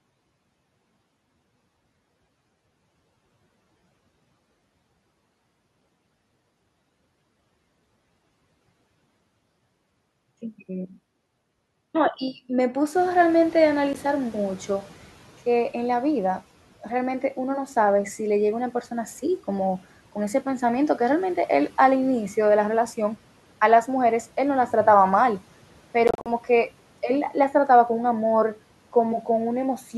Sí. No, y me puso realmente a analizar mucho que en la vida realmente uno no sabe si le llega una persona así, como con ese pensamiento, que realmente él al inicio de la relación a las mujeres, él no las trataba mal, pero como que él las trataba con un amor, como con una emoción,